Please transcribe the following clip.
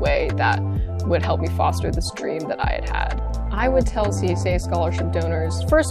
way that would help me foster this dream that I had had. I would tell CCA scholarship donors, first